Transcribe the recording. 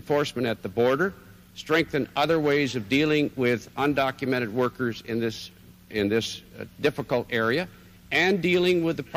enforcement at the border strengthen other ways of dealing with undocumented workers in this, in this uh, difficult area, and dealing with the